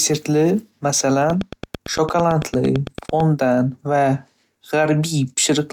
desertlar, masalan, shokoladli fondan va g‘arbiy